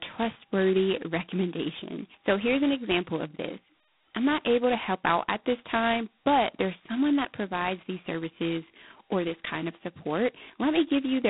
trustworthy recommendation. So here's an example of this. I'm not able to help out at this time, but there's someone that provides these services or this kind of support. Let me give you their